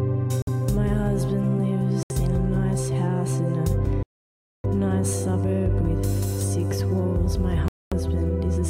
suburb with six walls. My husband is a